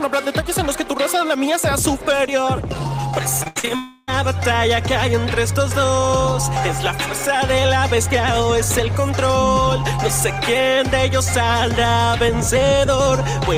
no hablas detalles en los que tu raza de la mía sea superior. Presenciemos la batalla que hay entre estos dos. Es la fuerza de la bestia o es el control. No sé quién de ellos saldrá vencedor.